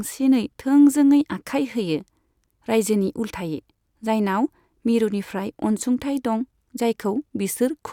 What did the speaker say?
बांसिनै थोंजोङै आखाय होयो, रायजोनि उल्थायै, जायनाव मिरुनिफ्राय अनसुथाइ दं जायखौ बिसोर